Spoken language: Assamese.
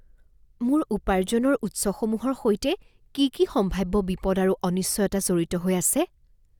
মোৰ উপাৰ্জনৰ উৎসসমূহৰ সৈতে কি কি সম্ভাব্য বিপদ আৰু অনিশ্চয়তা জড়িত হৈ আছে?